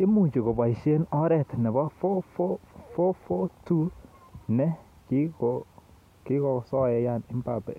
Imuuch koboisye oret nebo 4-4-2 ne kigakosoyan mbappe